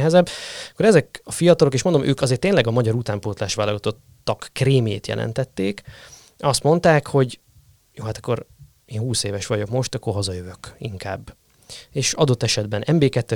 nehezebb. Akkor ezek a fiatalok, és mondom, ők azért tényleg a magyar utánpótlás válogatottak krémét jelentették, azt mondták, hogy jó, hát akkor én 20 éves vagyok most, akkor hazajövök inkább. És adott esetben MB2-es